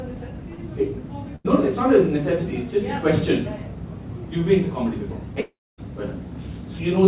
a necessity? It, no, it's not a necessity. It's just yeah. a question. You've been to comedy before. Well, so you know